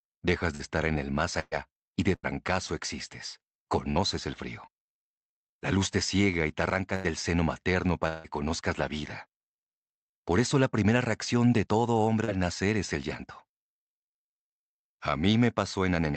dejas de estar en el más allá y de trancazo existes, conoces el frío. La luz te ciega y te arrancan del seno materno para conozcas la vida. Por eso la primera reacción de todo hombre al nacer es el llanto. A mí me pasó en